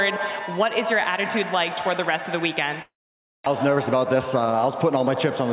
what is your attitude like toward the rest of the weekend? was nervous about this. Uh, I was putting all my chips on the